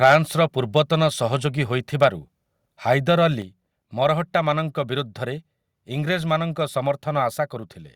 ଫ୍ରାନ୍ସର ପୂର୍ବତନ ସହଯୋଗୀ ହୋଇଥିବାରୁ, ହାଇଦର୍ ଅଲୀ ମରହଟ୍ଟାମାନଙ୍କ ବିରୁଦ୍ଧରେ ଇଂରେଜମାନଙ୍କ ସମର୍ଥନ ଆଶା କରୁଥିଲେ,